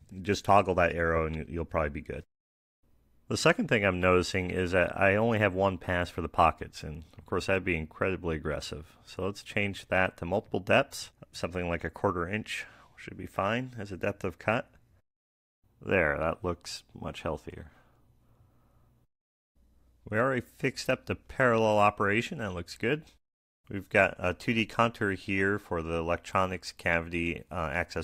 just toggle that arrow and you'll probably be good. The second thing I'm noticing is that I only have one pass for the pockets, and of course that'd be incredibly aggressive. So let's change that to multiple depths, something like a quarter inch should be fine as a depth of cut. There, that looks much healthier. We already fixed up the parallel operation, that looks good. We've got a 2D contour here for the electronics cavity uh, access